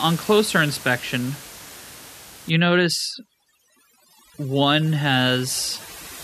on closer inspection, you notice one has